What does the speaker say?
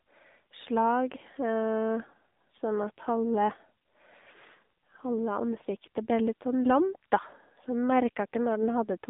slag sånn at halve halve ansiktet ble litt sånn lamt da, så den merka ikke når den hadde